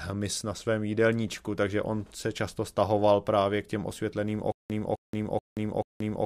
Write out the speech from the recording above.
hmyz na svém jídelníčku, takže on se často stahoval právě k těm osvětleným